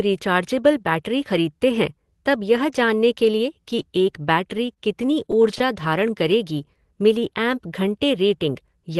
rechargeable battery खरीदते हैं तब यह जानने के लिए कि एक बैटरी कितनी ऊर्जा धारण करेगी, मिलीऐम्प घंटे रेटिंग